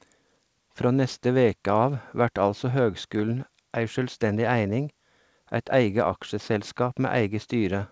Frå neste veke av vert altså høgskulen ei sjølvstendig eining, eit eige aksjeselskap med eige styre.